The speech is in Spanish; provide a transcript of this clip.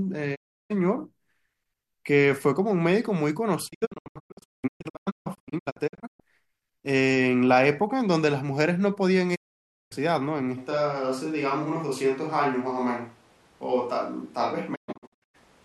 eh, señor que fue como un médico muy conocido, no me acuerdo si fue en Irlanda o fue en Inglaterra, eh, en la época en donde las mujeres no podían ir universidad, ¿no? En esta, hace digamos unos 200 años más o menos, o tal, tal vez menos